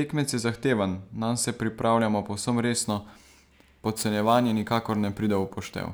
Tekmec je zahteven, nanj se pripravljamo povsem resno, podcenjevanje nikakor ne pride v poštev.